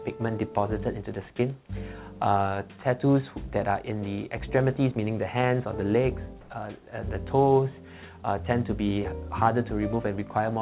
pigment deposited into the skin, uh, tattoos that are in the extremities, meaning the hands or the legs, the toes, tend to be harder to remove and require more